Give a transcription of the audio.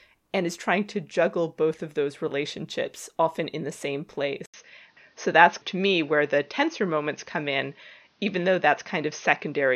and is trying to juggle both of those relationships, often in the same place. So that's to me where the tensor moments come in, even though that's kind of secondary